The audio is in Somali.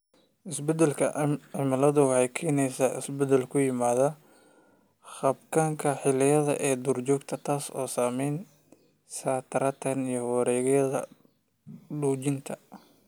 Isbeddelka cimiladu waxay keenaysaa isbeddel ku yimaada habdhaqanka xilliyeed ee duurjoogta, taasoo saamaysa taranka iyo wareegyada quudinta.